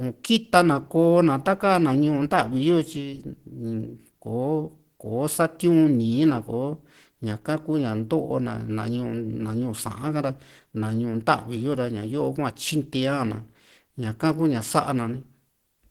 kita na kò´o na taka na ñuu ntavi yo tyi kò´o kò´o satiu´n nii na kò´o ñaka kuña ntoo´na na ñuu na ñuu saa´n ha´ra na ñuu ntavi yo ra ñayo kua tyintea na ñaka ku´ña sa´na